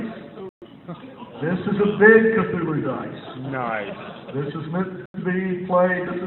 Dice. This is a big Cthulhu dice. Nice. This is meant be played. This